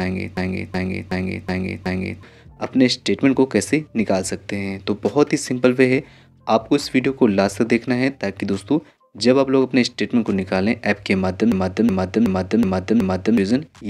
पाएंगे अपने स्टेटमेंट को कैसे निकाल सकते हैं तो बहुत ही सिंपल वे है आपको इस वीडियो को लास्ट तक देखना है ताकि दोस्तों जब आप लोग अपने स्टेटमेंट को निकालें ऐप के माध्यम कन्फ्यूज़न